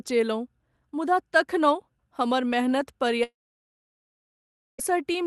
बचयलहुँ मुदा तखनहुँ हमर मेहनति पर्याप्त दोसर टीम